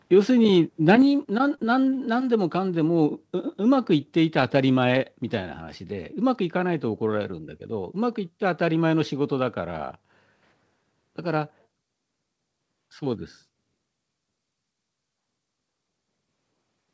要するに何、何、何、何でもかんでもう、うまくいっていて当たり前みたいな話で、うまくいかないと怒られるんだけど、うまくいって当たり前の仕事だから、だから、そうです。